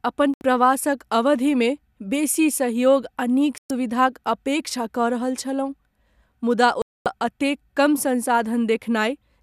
अपन प्रवासक अवधिमे बेसी सहयोग आ नीक सुविधाक अपेक्षा कऽ रहल छलहुँ, मुदा एतेक कम संसाधन देखनाय